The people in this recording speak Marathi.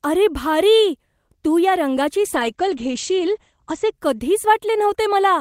अरे, भारी! तू या रंगाची सायकल घेशील असे कधीच वाटले नव्हते मला.